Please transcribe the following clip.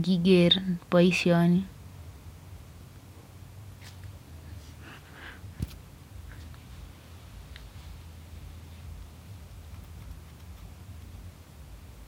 ngiker boishoni